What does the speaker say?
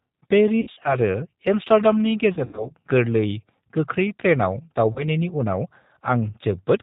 Paris आरो एम्स्टार्डामनि गेजेराव गोरलै, गोख्रै ट्रेनआव दावबायनायनि उनाव आं जोबोद